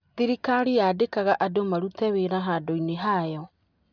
Thirikari yaandikaga andũ marute wĩĩra handũ-inĩ ha yo